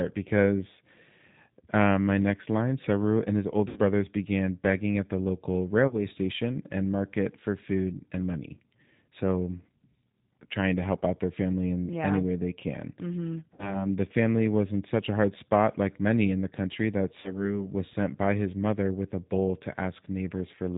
because uh, my next line Saroo and his older brothers began begging at the local railway station and market for food and money. So, trying to help out their family in yeah. any way they can. Mm-hmm. the family was in such a hard spot, like many in the country, that Saroo was sent by his mother with a bowl to ask neighbors for